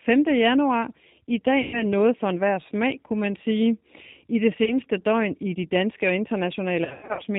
5. januar. I dag noget for enhver smag, kunne man sige. I det seneste døgn i de danske og internationale erhvervsmedier